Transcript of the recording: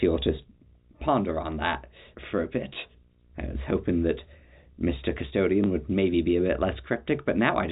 you'll just ponder on that for a bit. I was hoping that Mr. Custodian would maybe be a bit less cryptic, but now I